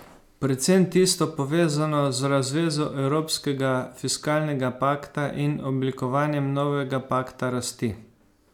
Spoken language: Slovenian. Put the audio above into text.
Predvsem tisto, povezano z razvezo evropskega fiskalnega pakta in oblikovanjem novega pakta rasti.